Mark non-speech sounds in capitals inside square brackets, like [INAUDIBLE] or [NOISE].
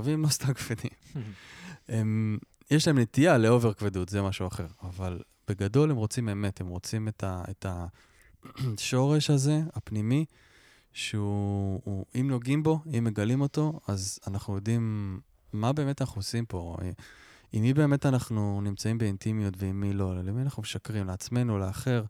לא סתם כבדים. [LAUGHS] הם, יש להם נטייה לאובר כבדות, זה משהו אחר, אבל בגדול הם רוצים אמת, הם רוצים את, ה, את השורש הזה, הפנימי, שהוא, הוא, אם נוגעים בו, אם מגלים אותו, אז אנחנו יודעים מה באמת אנחנו עושים פה. עם מי באמת אנחנו נמצאים באינטימיות ועם מי לא, למי אנחנו משקרים, לעצמנו, לאחר.